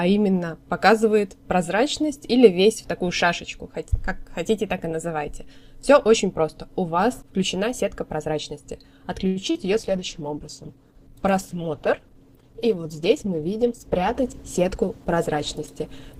а именно показывает прозрачность или весь в такую шашечку, как хотите, так и называйте. Все очень просто. У вас включена сетка прозрачности. Отключить ее следующим образом. Просмотр. И вот здесь мы видим спрятать сетку прозрачности.